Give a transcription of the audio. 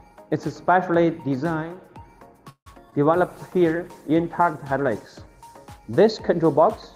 is specially designed, developed here in Target Hydraulics. This control box